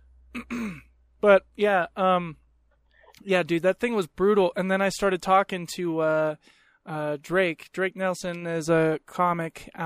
but yeah, um yeah, dude, that thing was brutal. And then I started talking to uh, uh, Drake. Drake Nelson is a comic